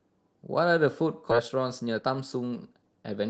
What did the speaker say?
what are food restaurants near Tham Soong